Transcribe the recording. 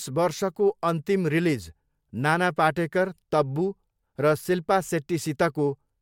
वर्षको अन्तिम रिलिज नाना पाटेकर, तब्बु र सिल्पा सेट्टीसितको